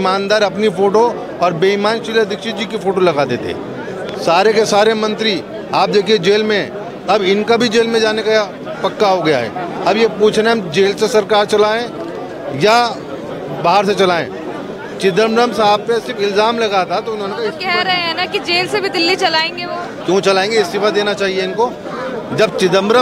ईमानदार अपनी फ़ोटो और बेईमान शीला दीक्षित जी की फ़ोटो लगाते थे सारे के सारे मंत्री आप देखिए जेल में अब इनका भी जेल में जाने का पक्का हो गया है अब ये पूछना हम जेल से सरकार चलाएं या बाहर से चलाएं चिदम्बरम साहब पे सिर्फ इल्ज़ाम लगा था तो उन्होंने कह रहे हैं ना कि जेल से भी दिल्ली चलाएंगे वो क्यों चलाएंगे इस्तीफा देना चाहिए इनको जब चिदम्बरम